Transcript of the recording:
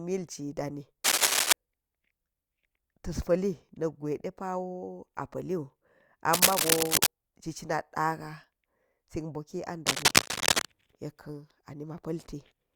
milji ɗani, ta̱s pa̱li ta̱s pa̱l gwa̱i ɗepa̱wo a pa̱lliwu, ammago gicina ɗaka̱ suk boki an ɗani, yekkan a nima̱ pa̱lti